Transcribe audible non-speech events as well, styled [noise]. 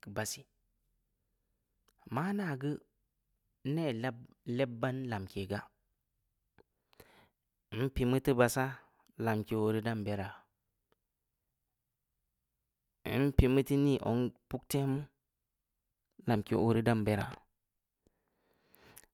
keu baahsii? Maa aa geu, neh leb-leb baan lamke gaa. npii meu teu baassah lamke oo rii dan berraa, [hesitation] npii teu nii zong puktemu, lamke oo rii dan beraa,